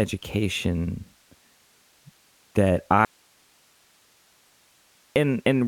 education that i and and